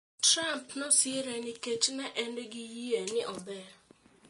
Trump nosire nikech ne en gi yie ni ober.